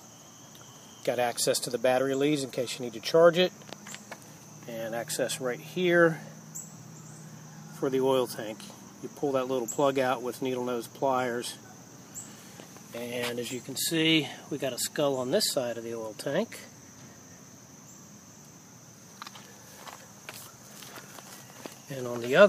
Got access to the battery leads in case you need to charge it. And access right here for the oil tank. You pull that little plug out with needle nose pliers. And as you can see, we got a skull on this side of the oil tank. And on the other